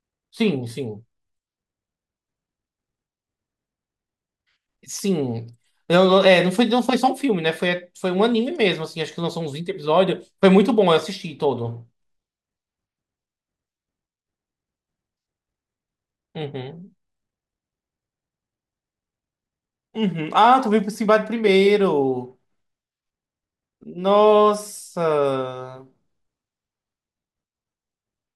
Sim, sim. Sim. Eu, eu- é, não foi, não foi só um filme, né? Foi, foi um anime mesmo, assim. Acho que lançou uns vinte episódios. Foi muito bom, eu assisti todo. Uhum. Uhum. Ah, tu veio pro Sinbad primeiro. Nossa.